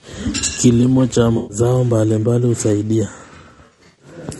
Kilimo cha mazao mbalimbali husaidia